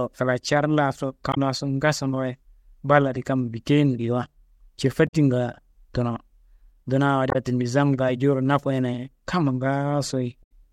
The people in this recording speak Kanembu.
klacar laaso, kam laaso ngason wayi, bal adi kammi bikeyin geyiwa cirfatinga duna wo. Duna wo adi wote, mizamnga jewuro na koyina ye, kamma ngaasoyi